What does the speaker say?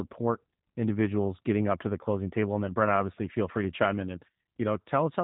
support individuals getting up to the closing table, and then Brent, obviously, feel free to chime in and you know tell us how